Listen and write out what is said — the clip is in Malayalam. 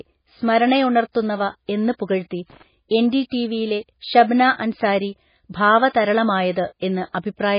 സ്മരണയുണർത്തുന്നവ എന്ന് പുകഴ്ത്തി, എൻ‌ഡി‌ടി‌വിയിലെ ഷബ്‌ന അൻസാരി ഭാവതരളമായത് എന്ന് അഭിപ്രായപ്പെട്ടു.